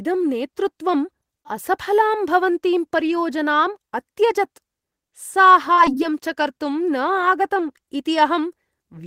इदं नेतृत्वम् असफलां भवन्तीं परियोजनां अत्यजत्, साहाय्यं च कर्तुं न आगतम् इति अहं